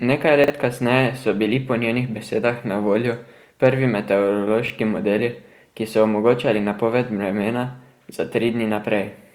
Nekaj let kasneje so bili po njenih besedah na voljo prvi meteorološki modeli, ki so omogočali napoved vremena za tri dni naprej.